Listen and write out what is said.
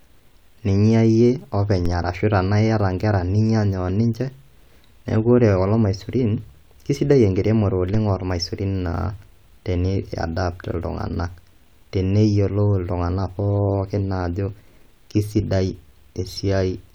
ninya iyie openy arashu tenaa iyata inkera ninyanya oninche, neeku wore kulo maisurin, kaisidai enkiremore oleng' oolmaisurin ah teni-adapt iltunganak teneyiolou iltunganak pookin ajo kesidai esiai